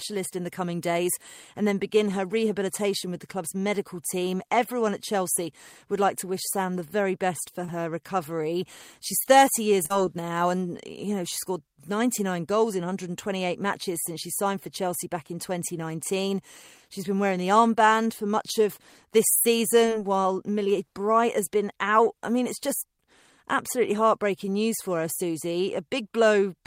specialist in the coming days and then begin her rehabilitation with the club's medical team. Everyone at Chelsea would like to wish Sam the very best for her recovery. She's 30 years old now and, you know, she scored 99 goals in 128 matches since she signed for Chelsea back in 2019. She's been wearing the armband for much of this season while Millie Bright has been out. I mean, it's just Absolutely heartbreaking news for her, Susie. A big blow